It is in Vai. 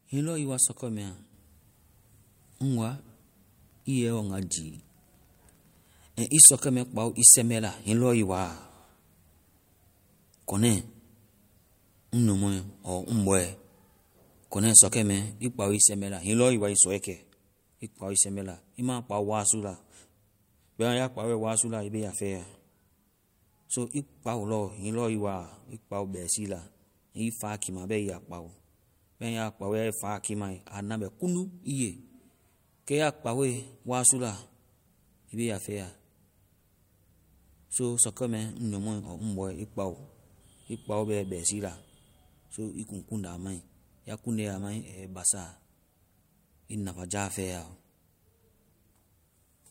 Hiŋi lɔ ii wa sɔkɛ mɛ a, ŋ wa ii yɛ ii waŋga gii. And ii sɔkɛ mɛ kpao ii sɛmbɛ la. Hiŋi lɔ ii wa. Kɔnɛ ŋ nyɔmɔɛ ɔɔ ŋ bɔɛ. Kɔnɛ sɔkɛ mɛ ii kpao ii sɛmbɛ la hiŋi lɔ ii wa ii sɔɛkɛ. Ii kpao ii sɛmbɛ la. Ii ma kpao wasu la. Bɛma ya kpaoe wasu la, ii be a fɛ ya. So ii kpao lɔ. Hiŋi lɔ ii wa a. Ii kpao bɛsi la. Ii fa kiima bɛ ii ya kpao. Bɛma ya kpaoe. ya ii fa kiimae, a na bɛ kuŋdu ii ye. Kɛ ya kpaoe wasu la, ii be a fɛ ya. So sɔkɛ mɛ, ŋ nyɔmɔɛ ɔɔ ŋ bɔɛ, ii kpao. Ii kpao bɛ bɛsii la. So ii kuŋ kuŋda mai. Ya kuŋde a mai, a yɛ i basa. ii nafaja fɛ ya ɔ.